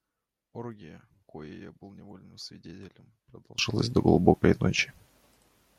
Оргия, коей я был невольным свидетелем, продолжалась до глубокой ночи.